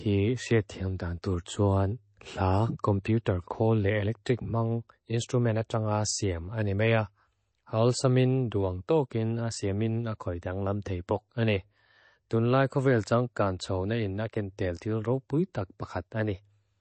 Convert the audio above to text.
hi xetheam dan tur tsuan. Laa kompiuter ko le elektrik mang instrumenta tsang a siam ani mea. Halsa min duang tokin a siam min akhoi dang lam theipok ani. Tun lai kovel tsang kan tsao na ina ken tel til ropui tak pakat ani.